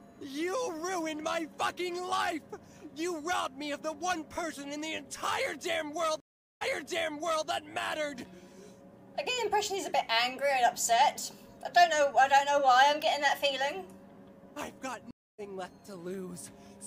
you ruined my fucking life! You robbed me of the one person in the entire damn world that mattered! I get the impression he's a bit angry and upset. I don't know. I don't know why I'm getting that feeling. I've got nothing left to lose,